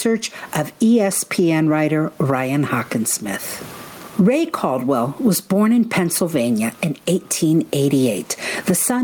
of ESPN writer Ryan Hockensmith. Ray Caldwell was born in Pennsylvania in 1888, the son